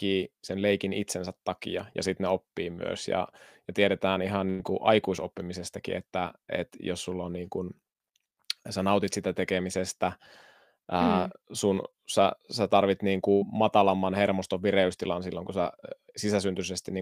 sen leikin itsensä takia ja sitten ne oppii myös ja, ja tiedetään ihan niin kuin aikuisoppimisestakin, että, että jos sulla on niin kuin, sä nautit sitä tekemisestä, ää, mm. sun, sä, sä tarvit niin kuin matalamman hermoston vireystilan silloin, kun sä sisäsyntyisesti niin